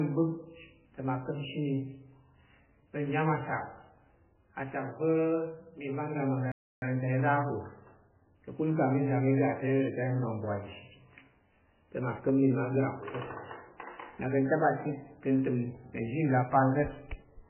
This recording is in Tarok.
mba̱p te ma ka̱mshi mi ka nya̱m a tak a tak va̱ ovan ga makarata i ra ko ka̱kul kamin ka mi ga ta nre ga mwa mbwai nzhi chit te ma kam mi ma ga ko nak a ta ɓa chit ntəm ka̱ nzhi ngga pal ka̱t